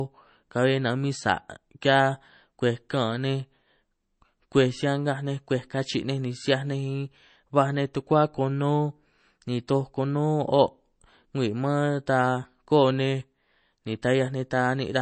ka'bbe namin sa', ki'hia kwej kaan nej kwej si a'ngaj nej, kwej kachi' nej ni si 'hiaj nej baj nej tukua kono'ó, ni toj kono'ó o' ngwii man ta ko'o nej ni ta 'hiaj nej ta anin' raj